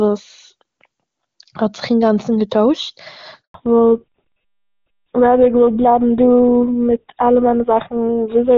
וואס האט זיך אינגאנצן געטוישט, כ'וואלט רעד'ער געוואלט בלייבן דא, מיט אלע מיינע זאכן און וויאזוי